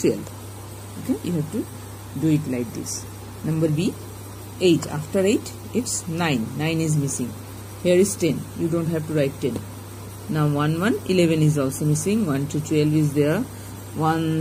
12 okay you have to do it like this number b 8 after 8 it's 9 9 is missing here is 10 you don't have to write 10 now 1 1 11 is also missing 1 2 12 is there 1